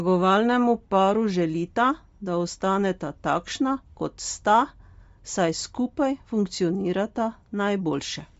Zmagovalnemu paru želita, da ostaneta takšna, kot sta, saj skupaj funkcionirata najboljše.